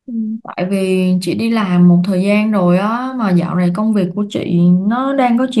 Ừ. Tại vì chị đi làm một thời gian rồi á, mà dạo này công việc của chị nó đang có